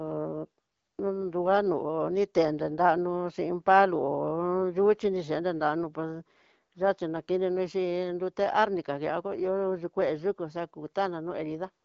Kono no nruano no, no ni tenre nrano xhin iin palo hó yuxhi ni xhenre nranro yaxhi na kenre nrixhii, nrute arnica ako ihó kue yukú xana no herida